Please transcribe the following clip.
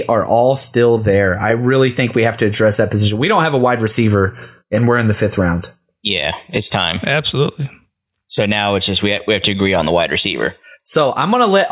are all still there. I really think we have to address that position. We don't have a wide receiver, and we're in the fifth round. Yeah, it's time. Absolutely. So now it's just we have, we have to agree on the wide receiver. So I'm gonna let